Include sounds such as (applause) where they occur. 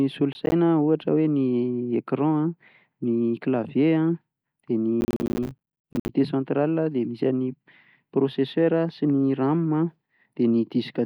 solosaina an, ohatra hoe ny ecran, ny klavie an, dia ny (hesitation) unite centrale dia misy an'ny prosesera, sy ny ram a, ny diska